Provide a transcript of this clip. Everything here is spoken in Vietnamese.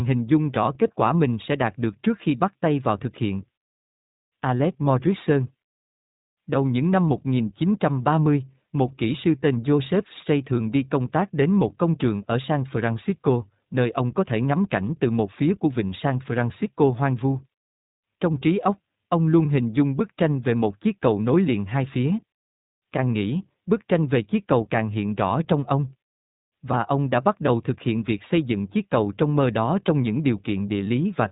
hình dung rõ kết quả mình sẽ đạt được trước khi bắt tay vào thực hiện. Alex Morrison Đầu những năm 1930, một kỹ sư tên Joseph Say thường đi công tác đến một công trường ở San Francisco, nơi ông có thể ngắm cảnh từ một phía của vịnh San Francisco hoang vu. Trong trí óc, ông luôn hình dung bức tranh về một chiếc cầu nối liền hai phía. Càng nghĩ, bức tranh về chiếc cầu càng hiện rõ trong ông. Và ông đã bắt đầu thực hiện việc xây dựng chiếc cầu trong mơ đó trong những điều kiện địa lý và